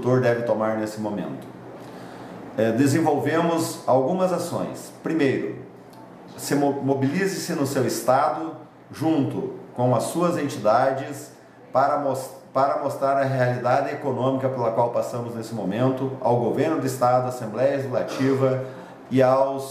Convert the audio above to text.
deve tomar nesse momento. Eh, desenvolvemos algumas ações. Primeiro, se mobilize-se no seu estado, junto com as suas entidades, para, para mostrar a realidade econômica pela qual passamos nesse momento, ao governo do estado, à Assembleia Legislativa e aos